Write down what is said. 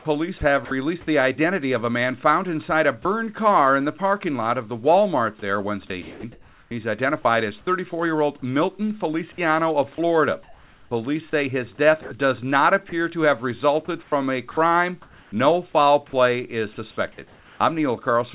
police have released the identity of a man found inside a burned car in the parking lot of the Walmart there Wednesday evening. He's identified as 34 year old Milton Feliciano of Florida. Police say his death does not appear to have resulted from a crime. No foul play is suspected. I'm Neil Carlson